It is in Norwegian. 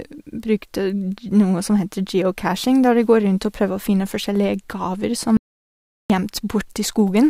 brukte dz noe som heter geocaching, der du går rundt og prøver å finne forskjellige gaver som gjemt bort i skogen.